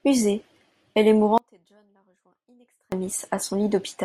Usée, elle est mourante extremis à son lit d'hôpital.